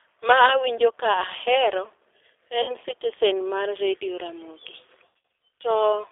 ma awinjo ka ahero en sitesen mar redio ramogi to